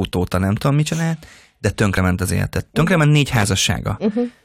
autót, a nem tudom mit csinált, de tönkrement az életet. Tönkrement négy házassága. Uh-huh.